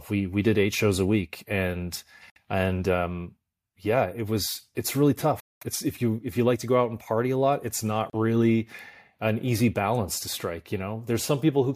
we we did eight shows a week and and um yeah it was it's really tough it's if you if you like to go out and party a lot it's not really an easy balance to strike you know there's some people who